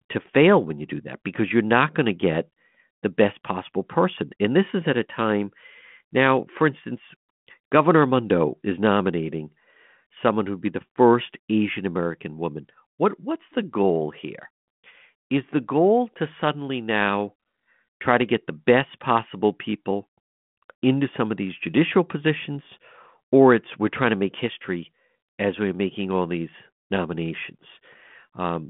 to fail when you do that because you're not going to get the best possible person. And this is at a time now, for instance, Governor Raimondo is nominating someone who'd be the first Asian American woman. What what's the goal here? Is the goal to suddenly now try to get the best possible people into some of these judicial positions, or it's we're trying to make history as we're making all these nominations um,